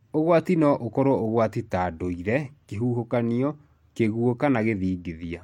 Ũgwati no ũkoro ũgwati qa ndũire, kĩhuhũkanio, kĩguo kana gĩthigithia.